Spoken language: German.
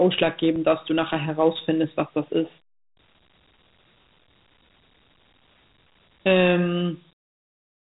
ausschlaggebend, dass du nachher herausfindest, was das ist. Ähm,